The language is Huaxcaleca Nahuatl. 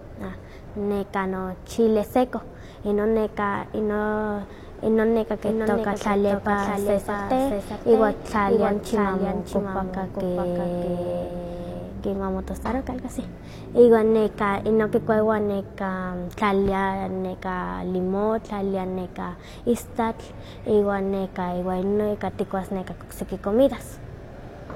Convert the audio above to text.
chil-a neka no chile seco, inon neka kitlali ipa se sarten iwa kitlalia nochi ke ompakah ma motostaroka, algo así, iwa inon kukua kitlalilia limón, kitlaliliah istatl, iwa neka iwa inon ika tikuas oksiki comidas.